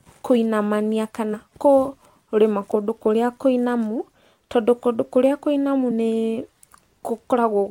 kũinamania kana kũrĩma kũndũ kũrĩa kũinamu, tondũ kũndũ kũrĩa kũinamu nĩ gũkoragwo